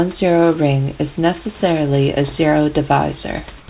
nonzero ring is necessarily a zero divisor.